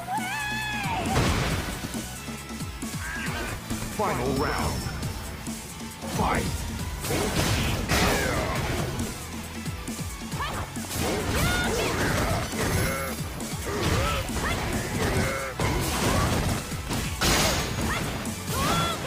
final round.